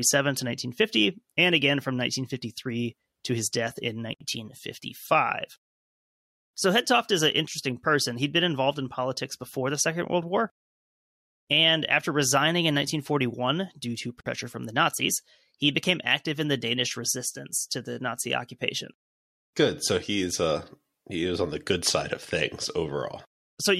to 1950, and again from 1953 to his death in 1955. So Hedtoft is an interesting person. He'd been involved in politics before the Second World War, and after resigning in 1941 due to pressure from the Nazis, he became active in the Danish resistance to the Nazi occupation. Good. So he's a he is on the good side of things overall. So you